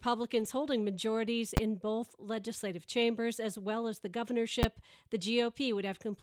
Republicans holding majorities in both legislative chambers as well as the governorship. The GOP would have complete